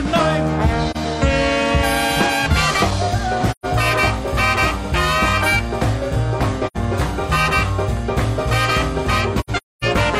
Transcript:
goodnight.